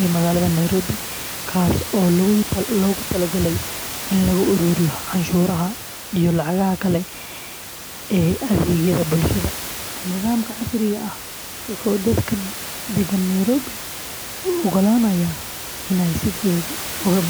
ee magaalada Nairobi, kaas oo loogu talagalay in lagu ururiyo canshuuraha iyo lacagaha kale ee adeegyada bulshada. Nidaamkan casriga ah wuxuu dadka deggan Nairobi u oggolaanayaa inay si fudud uga